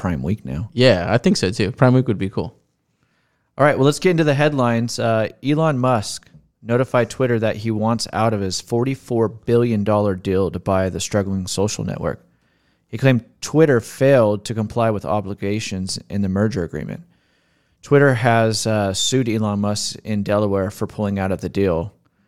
Prime Week now. Yeah, I think so too. Prime Week would be cool. All right, well, let's get into the headlines. Uh, Elon Musk notified Twitter that he wants out of his $44 billion deal to buy the struggling social network. He claimed Twitter failed to comply with obligations in the merger agreement. Twitter has uh, sued Elon Musk in Delaware for pulling out of the deal.